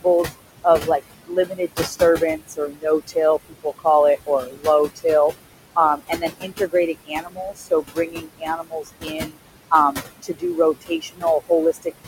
of like limited disturbance or no till people call it or low till um, and then integrating animals, so bringing animals in um, to do rotational, holistic